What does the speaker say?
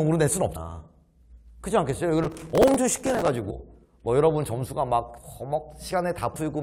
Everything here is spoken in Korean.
낼 수는 없잖아. 그렇지 않겠어요? 이걸 엄청 쉽게 내가지고 뭐 여러분 점수가 막, 허막 시간에 다 풀고